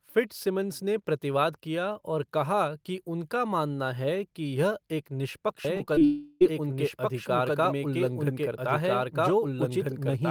Fitzsimmons ने प्रतिवाद किया और कहा कि उनका मानना है कि यह एक निष्पक्ष मुक़दमे उनके अधिकार का उल्लंघन करता है, जो उचित नहीं है।